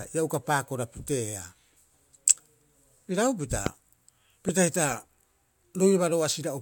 ia uka paakorapiteea. Iraupita pita hita roiraba roasira'upa